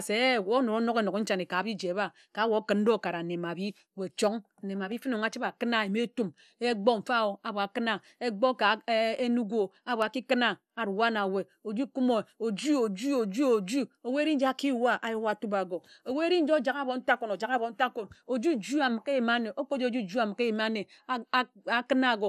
se eh de weh onōk enók e nchane ka biji ebá ka weh okun ndō okare ane mba abhi weh chóng ane mba abhi fene anóng achibe akun wah a yima etum egbo mfa o abo akin̄ a egbo ka Enugu o ābo aki kin̄ a arua na weh oji kume oji oji oji ebu nnji aki yua ayua atup agō ebu ereh nji ojak abo nta kún ojak abo nta kún oji ju amighe eyima ane akin̄ a agō